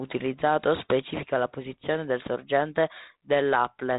utilizzato specifica la posizione del sorgente dell'Applet